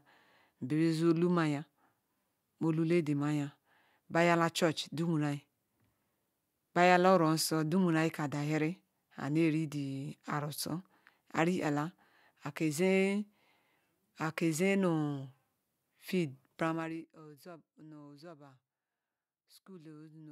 bie ze ohu meaga bohala naya baya chunch bayala oro nso gba gburai ka da ziri ne rie arasie aria aha ake zie nu field pnuy sukala ozu oba sukulu